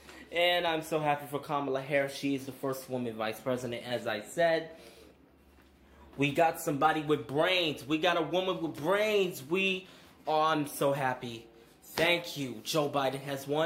And I'm so happy for Kamala Harris. She is the first woman vice president, as I said. We got somebody with brains. We got a woman with brains. We oh, I'm so happy. Thank you. Joe Biden has won.